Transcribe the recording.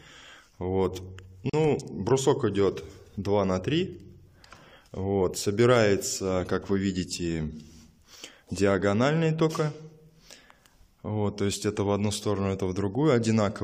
Вот, ну, брусок идет 2 на 3 вот, собирается, как вы видите, диагональный только. Вот, то есть это в одну сторону, это в другую, одинаковые